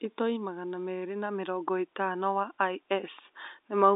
Itoĩ magana merĩ na mĩrongo ĩtano wa IS